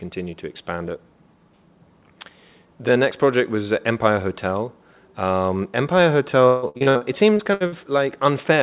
continue to expand it. The next project was Empire Hotel. Um, Empire Hotel, you know, it seems kind of like unfair